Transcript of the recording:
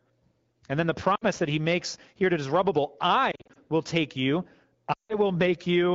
And then the promise that he makes here to Zerubbabel I will take you, I will make you,